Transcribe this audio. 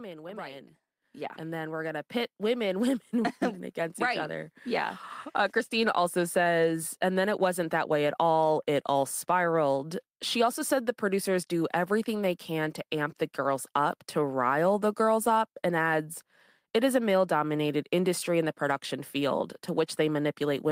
women, women. Right. Yeah. And then we're going to pit women, women, women against right. each other. Yeah. Uh, Christine also says, and then it wasn't that way at all. It all spiraled. She also said the producers do everything they can to amp the girls up, to rile the girls up, and adds, it is a male dominated industry in the production field to which they manipulate